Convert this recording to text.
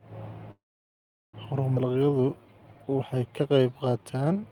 Horumarinta dalagyadu waxay ka qaybqaataan